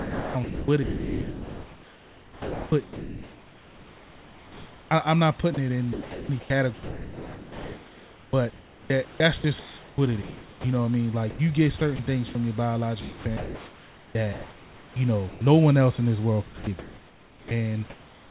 I, I don't know what it is, or I'm not putting I, am not putting it in in any category or whatever, right? But that that's just what it is. You know what I mean? Like you get certain things from your biological parents that you know no one else in this world could give you, yeah. and